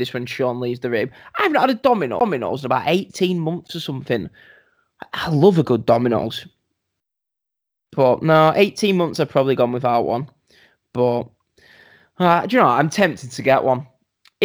this when Sean leaves the room. I've not had a Domino's in about 18 months or something. I, love a good Domino's. But no, 18 months I've probably gone without one. But uh, do you know, I'm tempted to get one.